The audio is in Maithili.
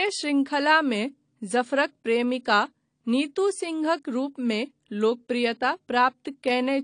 शृंखलामे जफरक प्रेमिका नीतू सिंहक रूपमे लोकप्रियता प्राप्त कयने